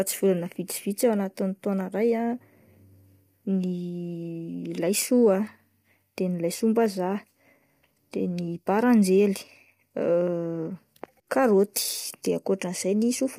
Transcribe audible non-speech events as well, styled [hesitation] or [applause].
tsy volana vitsivitsy aoa anatin'ny taona iray ah: ny laiso ah, de ny laisom-bazaha, de ny baranjely, [hesitation] karoty de akoatran'izay ny